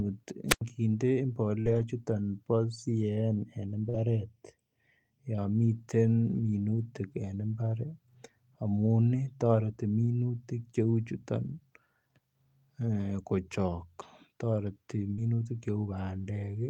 nginde mbolea chuton bo CAN en imbaret, yo miten minutik en imbar ii amun ii, toreti minutik cheu chuton kochok, toreti minutik cheu bandek